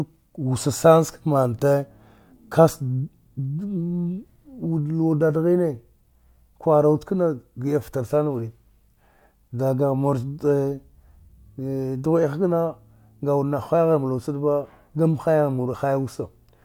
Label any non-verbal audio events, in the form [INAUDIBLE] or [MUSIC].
duka wsa sana ski mnta kasta [HESITATION] wude luwa dadaghine kura wuda kana gida fte tia sana wuda a daga mur rd dughweda kana, ka nay hwa hre ma luwa cu va gma hiya muva, hiya wsa